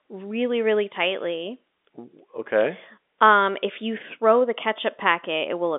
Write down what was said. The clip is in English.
really, really tightly. Okay. Um, if you throw the ketchup packet, it will